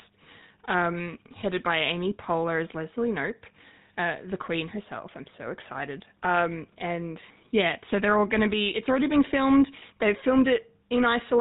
um, headed by Amy Poehler as Leslie Knope, uh, the Queen herself. I'm so excited. Um, and yeah, so they're all going to be. It's already been filmed. They've filmed it in